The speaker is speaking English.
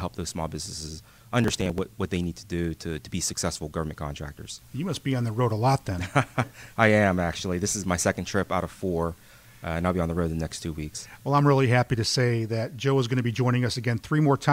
help those small businesses understand what, what they need to do to, to be successful government contractors. You must be on the road a lot then. I am actually. This is my second trip out of four. Uh, and I'll be on the road the next two weeks. Well, I'm really happy to say that Joe is going to be joining us again three more